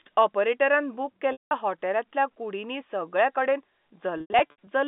ऑपरेटरान book केल्ल्या होटॅलांतल्या कुडींनी सगळेकडेन जल्लेच जल्ले